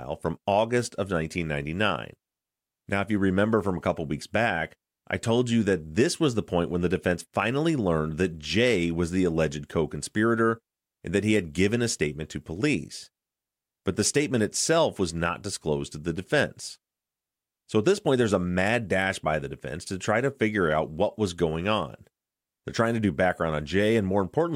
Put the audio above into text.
from August of 1999. Now, if you remember from a couple weeks back, I told you that this was the point when the defense finally learned that Jay was the alleged co conspirator and that he had given a statement to police. But the statement itself was not disclosed to the defense. So at this point, there's a mad dash by the defense to try to figure out what was going on. They're trying to do background on Jay and more importantly,